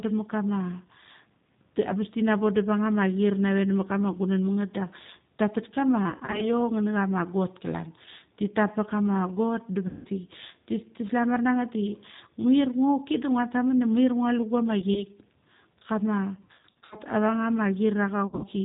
bodem mit kama abes tina bodem mencham kir nave nemit kama gungumit ngetda tathik kama aicho ngechama agot klan. Thi tap po kama got de vasik tislamar nanget de, mir ngokoki de nucha tamen de mir nualu guama authiak, kama kat avama kieachia koki